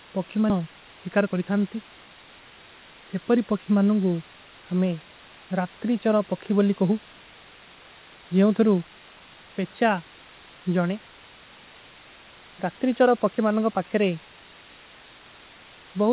ପକ୍ଖି ମାନେ ସିକାର କରୀ ଥାନତୀ ସେପରୀ ପକ୍ଖି ମାନୋଂଗୋ। ଅମେ ରାତିରୀ ଚରଵ ପକ୍ଖି ବୋଲୀ କୋଁ ଜେଵଂ ତରୂ ପେଚ୍ଚା ଜାନେ ରାତିରୀ ଚରଵ। ପକ୍ଖି ମାନୋଂଗୋ ପକ୍ଖେରେ ବହୁତ